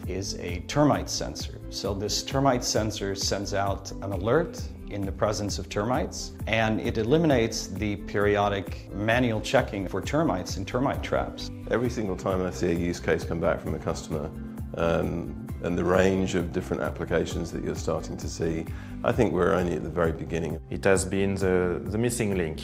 is a termite sensor. So this termite sensor sends out an alert in the presence of termites, and it eliminates the periodic manual checking for termites in termite traps. Every single time I see a use case come back from a customer, um, and the range of different applications that you're starting to see, I think we're only at the very beginning. It has been the, the missing link